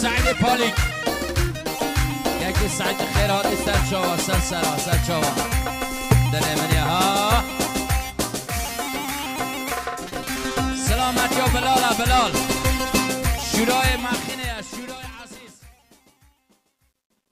سراسر چوا دل منی ها سلامت یا بلال بلال شورای مخینه شورای عزیز